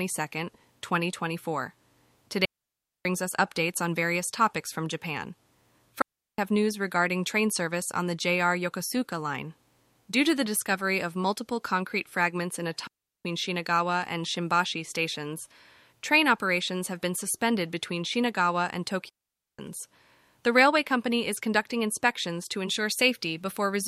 2024. Today's brings us updates on various topics from Japan. have news regarding train service on the JR Yokosuka line. Due to the discovery of multiple concrete fragments in a tunnel between Shinagawa and Shimbashi stations, train operations have been suspended between Shinagawa and Tokyo stations. The railway company is conducting inspections to ensure safety before